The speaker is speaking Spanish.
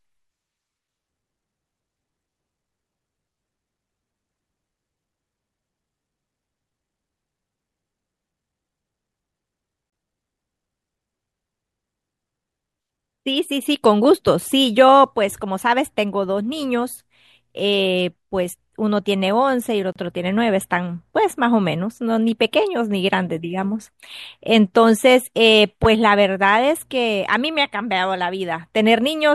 Sí, sí, sí, con gusto. Sí, yo, pues como sabes, tengo dos niños, eh, pues uno tiene 11 y el otro tiene 9. están pues más o menos, no ni pequeños ni grandes, digamos. Entonces, eh, pues la verdad es que a mí me ha cambiado la vida. Tener niños